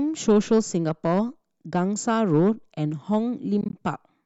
Social Singapore Gangsa Road and Hong Lim Park